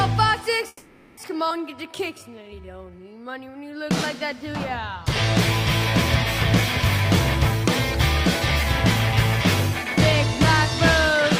Four, five, six, come on, get your kicks. No, you don't need money when you look like that, do ya?